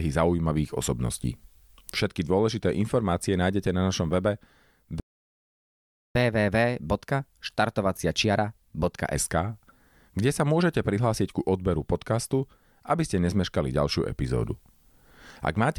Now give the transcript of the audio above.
zaujímavých osobností. Všetky dôležité informácie nájdete na našom webe www.štartovaciačiara.sk, kde sa môžete prihlásiť ku odberu podcastu, aby ste nezmeškali ďalšiu epizódu. Ak máte